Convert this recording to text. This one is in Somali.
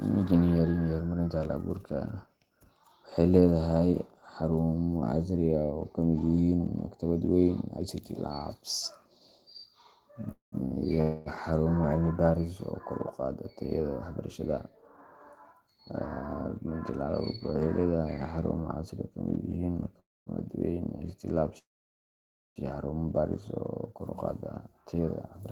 Waxay leedahay xarumo casri ah oo ay ka mid yihiin maktabad weyn, ICT labs, iyo xarumo cilmi baaris oo kor u qaada tayada waxbarashada.